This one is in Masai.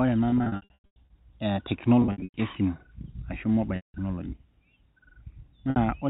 ore ena naa technology esimu ashu mobile technology naa ore